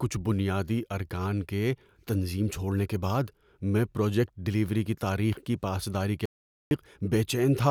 کچھ بنیادی ارکان کے تنظیم چھوڑنے کے بعد، میں پروجیکٹ ڈلیوری کی تاریخ کی پاسداری کے بے چین